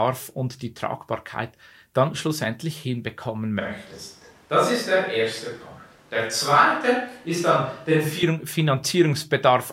und die Tragbarkeit dann schlussendlich hinbekommen möchtest. Das ist der erste Punkt. Der zweite ist dann den Finanzierungsbedarf